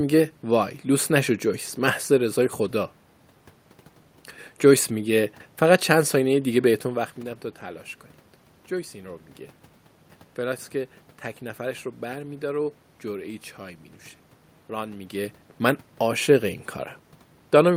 میگه وای لوس نشو جویس محض رضای خدا جویس میگه فقط چند ثانیه دیگه بهتون وقت میدم تا تلاش کنید جویس این رو میگه که تک نفرش رو بر میدار و جرعی چای مینوشه ران میگه من عاشق این کارم دانا